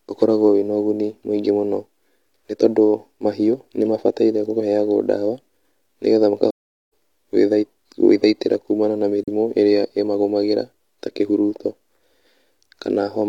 ũkoragwo wĩna ũguni mũingĩ mũno, nĩ tondũ mahiũ ni mabataire kũheagwo dawa, ni getha makahota gwithai gwĩthaitĩra kumana na mĩrimu ĩrĩa ĩmagũmagĩra; ta kĩhuruto, kana homa.